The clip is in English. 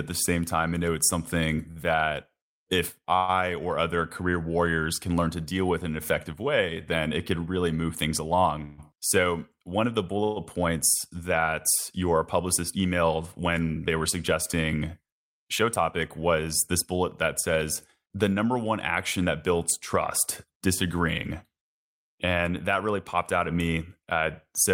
at the same time, I know it's something that if I or other career warriors can learn to deal with in an effective way, then it could really move things along. So, one of the bullet points that your publicist emailed when they were suggesting show topic was this bullet that says, the number one action that builds trust disagreeing and that really popped out at me uh, so